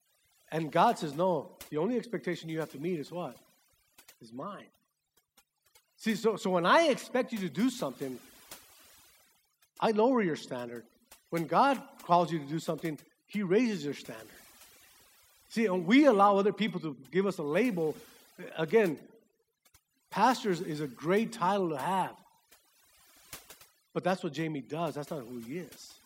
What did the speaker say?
And God says, no, the only expectation you have to meet is what? Is mine. See, so, so when I expect you to do something, I lower your standard. When God calls you to do something, He raises your standard. See, and we allow other people to give us a label. Again, pastors is a great title to have. But that's what Jamie does. That's not who he is.